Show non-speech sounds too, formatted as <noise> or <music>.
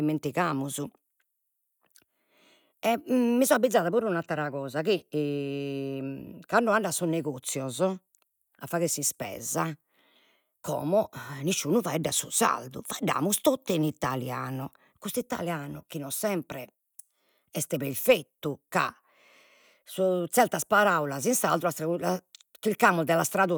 l'ismentigamus, e <hesitation> mi so abbizada puru 'e un'attera cosa, chi <hesitation> cando ando a sos negozios a fagher s'ispesa como <hesitation> nisciunu faeddat su sardu, faeddamus totu in italiano, cuss'italiano chi non sempre est perfettu, ca <hesitation> zertas paraulas in sardu las <hesitation> chircamus de las tradurre